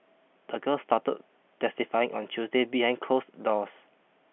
the girl started testifying on Tuesday behind closed doors